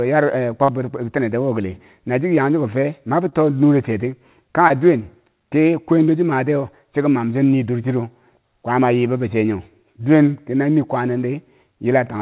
yar, eh kwob be tineria wo kele nacike yan chiko fe mabe to nure chiti kaghe duwen ke kwain do chimati a ciki mam cinidur chiro kwama ye boboche nyo duweu ke no ne kwananti yila